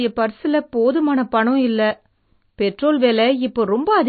பர்சுல போதுமான பணம் இல்லை. பெட்ரோல் விலை இப்ப ரொம்ப